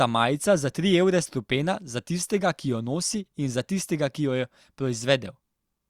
ta majica za tri evre strupena za tistega, ki jo nosi, in za tistega, ki jo je proizvedel.